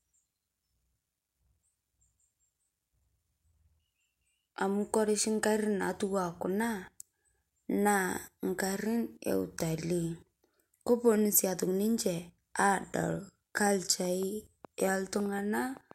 amu ore gari naijio Kuna naa garin eutalii kepuonu sii atum ninje adol culture ai oltung'ani